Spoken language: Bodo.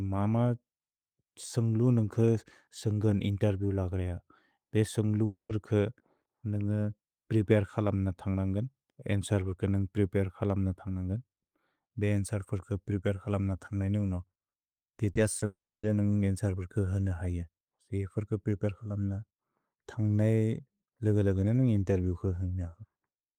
म म सन्ग्लु नन्ग खै सन्गन् इन्तेर्विएव् लगरेय, बे सन्ग्लु फुर् खै नन्ग प्रेपरे खलप् न तन्ग नन्गन्, अन्सर् फुर् खै नन्ग् प्रेपरे खलप् न तन्ग नन्गन्, बे अन्सर् फुर् खै प्रेपरे खलप् न तन्ग ननि उनक्, ते तिअ ज नन्ग् अन्सर् फुर् खै हैन् नहैय, से ये फुर् खै प्रेपरे खलप् न तन्ग नै लग लग नन्ग् इन्तेर्विएव् खै हैन् नह।